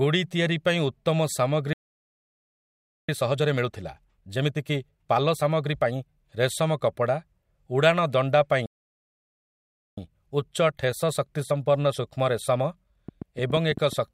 ଗୁଡ଼ି ତିଆରି ପାଇଁ ଉତ୍ତମ ସାମଗ୍ରୀ ସହଜରେ ମିଳୁଥିଲା, ଯେମିତିକି ପାଲ ସାମଗ୍ରୀ ପାଇଁ ରେଶମ କପଡ଼ା, ଉଡ଼ାଣ ଦଣ୍ଡା ପାଇଁ ଉଚ୍ଚ ଠେସ ଶକ୍ତିସମ୍ପନ୍ନ ସୂକ୍ଷ୍ମ ରେଶମ, ଏବଂ ଏକ ଶକ୍ତିଶାଳୀ, ହାଲୁକା ଛାଞ୍ଚ